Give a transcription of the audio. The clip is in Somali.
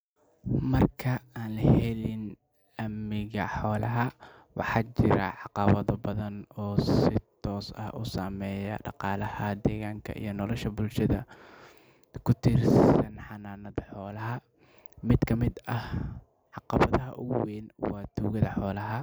Marka aan lahelin amigaa xolaha waxa jira aqaawada badan si tosa usameya daqalaha deeganka iyo nolosha bulshadda kutirsaan xananada xolaha mid ka mid ah haqab tiraha uguweyn waa tukaada xolaha